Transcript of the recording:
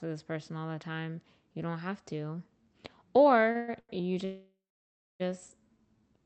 to this person all the time? You don't have to. Or you just,